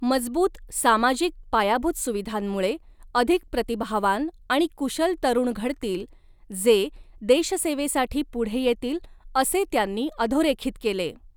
मजबूत सामाजिक पायाभूत सुविधांमुळे अधिक प्रतिभावान आणि कुशल तरुण घडतील जे देशसेवेसाठी पुढे येतील, असे त्यांनी अधोरेखित केले.